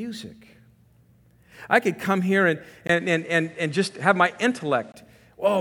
music. I could come here and, and, and, and, and just have my intellect. Oh,